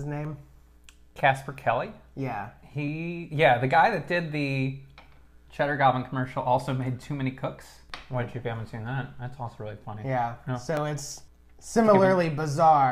name? Casper Kelly. Yeah. He, yeah, the guy that did the Cheddar Goblin commercial also made Too Many Cooks. Why if you haven't seen that, that's also really funny. Yeah. No. So it's similarly bizarre,